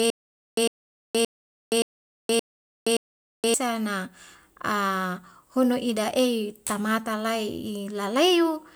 sa na a hono ida'e tamata lai i lalai u